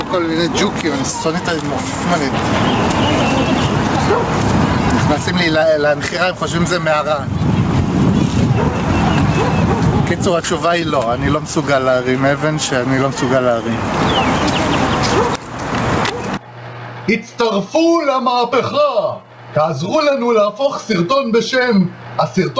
כל מיני ג'וקים, אני שונא את המופמנים. נכנסים לי להנחירה, הם חושבים שזה מערה. קיצור, התשובה היא לא, אני לא מסוגל להרים אבן שאני לא מסוגל להרים. הצטרפו למהפכה! תעזרו לנו להפוך סרטון בשם הסרטון